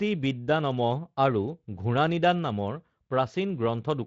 হস্তিবিদ্যানমঃ আৰু ঘোঁৰা নিদান নামৰ প্ৰাচীন গ্ৰন্থ